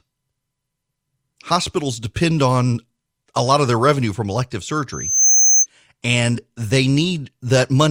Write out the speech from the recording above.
hospitals depend on a lot of their revenue from elective surgery and they need that money